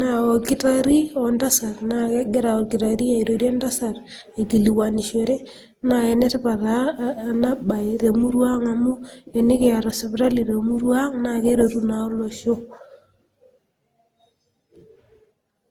naa olkitarri oo entasat naa kegira olkitarri airorie entasat aikilikuonishore naa enetipat taa enatipat amu tenikiata sipitali temurua ang' naa keretu naa olosho.